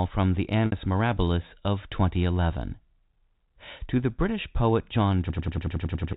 from the Annus Mirabilis of 2011. To the British poet John